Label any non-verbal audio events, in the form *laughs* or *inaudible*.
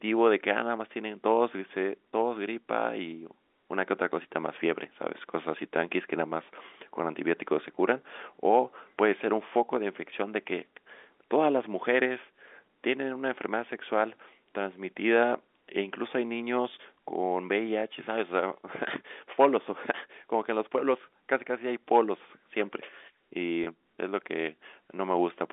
positivo de que ah, nada más tienen tos, dice, tos, gripa y una que otra cosita más fiebre, ¿sabes? Cosas así tranquis que nada más con antibióticos se curan. O puede ser un foco de infección de que Todas las mujeres tienen una enfermedad sexual transmitida e incluso hay niños con VIH, ¿sabes? O sea, *laughs* polos, o- *laughs* como que en los pueblos casi casi hay polos siempre. Y es lo que no me gusta,